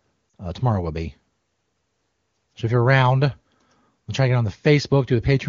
Uh, tomorrow will be. So if you're around, i will try to get on the Facebook, do the